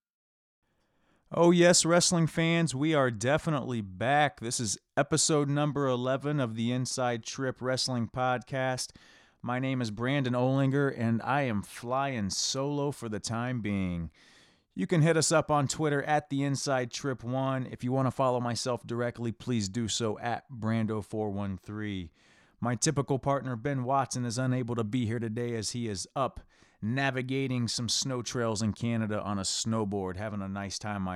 Oh, yes, wrestling fans, we are definitely back. This is episode number 11 of the Inside Trip Wrestling Podcast. My name is Brandon Olinger, and I am flying solo for the time being. You can hit us up on Twitter at the Inside Trip One. If you want to follow myself directly, please do so at Brando413. My typical partner, Ben Watson, is unable to be here today as he is up navigating some snow trails in Canada on a snowboard, having a nice time, I